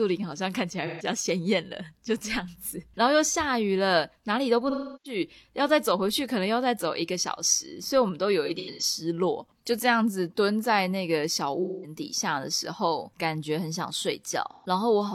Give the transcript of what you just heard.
林好像看起来较鲜艳了，就这样子，然后又下雨了，哪里都不要再走回去可能要再走一个小时，所以我们都有一点失落，就这样子蹲在那个小屋底下的时候，感觉很想睡觉，然后我好